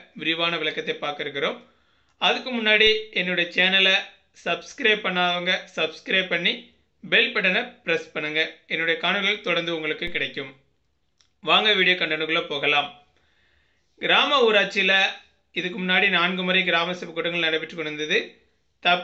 விரிவான விளக்கத்தை பார்க்க இருக்கிறோம் அதுக்கு முன்னாடி என்னுடைய சேனலை சப்ஸ்கிரைப் பண்ணாதவங்க சப்ஸ்கிரைப் பண்ணி பெல் பட்டனை ப்ரெஸ் பண்ணுங்கள் என்னுடைய காணொலிகள் தொடர்ந்து உங்களுக்கு கிடைக்கும் வாங்க வீடியோ கண்டனுக்குள்ளே போகலாம் கிராம ஊராட்சியில் இதுக்கு முன்னாடி நான்கு முறை கிராம சபை கூட்டங்கள் நடைபெற்று கொண்டிருந்தது